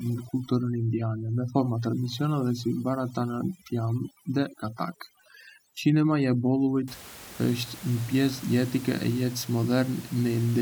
në kulturën indiane, me forma tradicionale si Bharatanatyam dhe Kathak. Kinemaja e Bollywood-it është një pjesë jetike e jetës moderne në Indi,